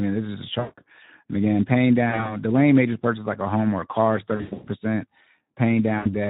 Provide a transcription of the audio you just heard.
and this is a chart and again, paying down delaying major purchase like a home or a car is 34%, paying down debt.